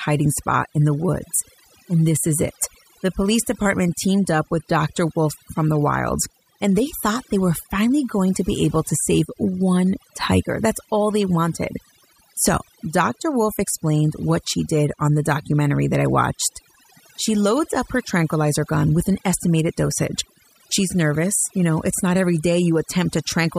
hiding spot in the woods. And this is it. The police department teamed up with Dr. Wolf from the wild, and they thought they were finally going to be able to save one tiger. That's all they wanted. So, Dr. Wolf explained what she did on the documentary that I watched. She loads up her tranquilizer gun with an estimated dosage She's nervous. You know, it's not every day you attempt to tranquilize